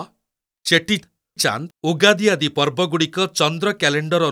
ଚେଟିଚାନ୍ଦ୍, ଉଗାଦି ଆଦି ପର୍ବଗୁଡ଼ିକ ଚନ୍ଦ୍ର କ୍ୟାଲେଣ୍ଡର